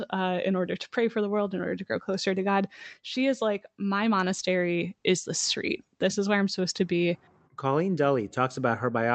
uh, in order to pray for the world, in order to grow closer to God, she is like, my monastery is the street. This is where I'm supposed to be. Colleen Dulle talks about her